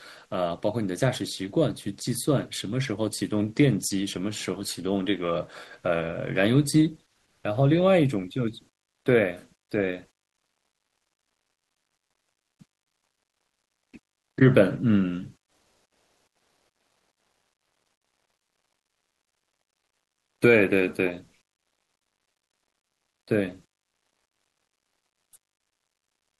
呃，包括你的驾驶习惯去计算什么时候启动电机，什么时候启动这个呃燃油机，然后另外一种就对对日本，嗯。对对对对